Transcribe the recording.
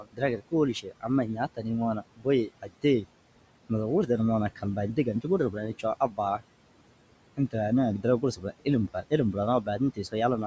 direegi ru kôoli še amai ñaa tani yiŋoo na bu- i addi i wo wurde numa yoo na kal baadi ganci gursa burayinii coo abba aa inta ini ai duro gursu bura ilim bura ilim buran au baadin tiisoo yala naa